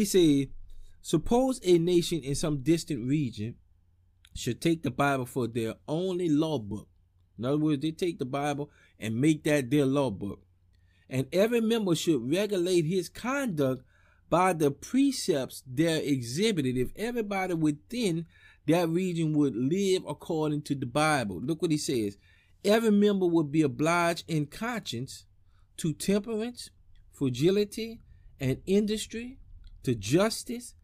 said, Suppose a nation in some distant region should take the Bible for their only law book in other words, they take the Bible and make that their law book. And every member should regulate his conduct by the precepts there exhibited. If everybody within that region would live according to the Bible, look what he says. Every member would be obliged in conscience to temperance, fragility, and industry, to justice,